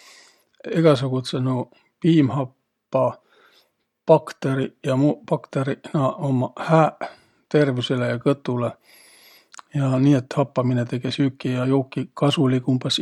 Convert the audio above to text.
Egäsugudsõq nuuq piimhappabaktõriq ja muuq baktõriq, naaq ummaq hääq tervüsele ja kõtulõ. Ja nii et happaminõ tege süüki ja juuki kasuligumbas